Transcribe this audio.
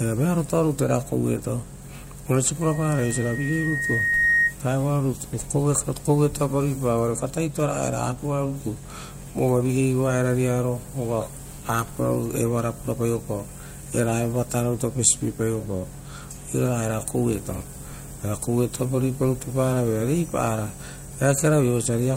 vearoto arutua era koueto oaia oisio puraparai oisio ra vigei rutu vutaro rutuia kouetoa pa ruii papavo uvare kataitoa raga era vararoutu vova vigei vo tokopie aro, vova apuara rutu ia evara ia vava tara rutu opesipiepao raia era koueto, kouetoapa riparutaparaveira reipara eakera vi vosa